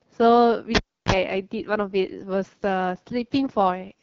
so I I did one of it was the sleeping for